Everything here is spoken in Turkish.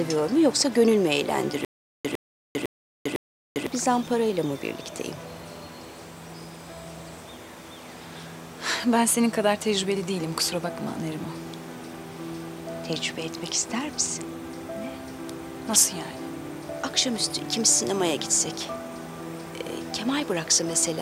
seviyor mu yoksa gönül mü eğlendiriyor? bir zamparayla mı birlikteyim? Ben senin kadar tecrübeli değilim. Kusura bakma Neriman. Tecrübe etmek ister misin? Nasıl yani? Akşamüstü ikimiz sinemaya gitsek. Ee, Kemal bıraksa mesela.